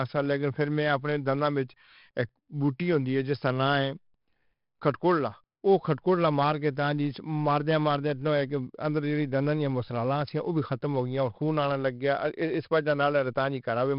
سا لیکر میں اپنے دانت میں بوٹی ہوتی ہے۔ جس طرح سے کھسکودھا کھسکودھا مار کر تازی مار دے مار دے ہیں۔ اندر جناب مُشارل سے وہ بھی ختم ہو گئی اور خون آنے لگ گیا۔ اِس نالے تانے کا بھی